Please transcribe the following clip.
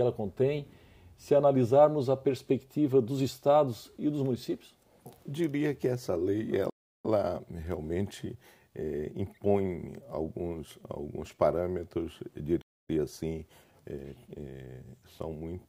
ela contém? se analisarmos a perspectiva dos estados e dos municípios? Diria que essa lei ela realmente é, impõe alguns, alguns parâmetros, diria assim, é, é, são muito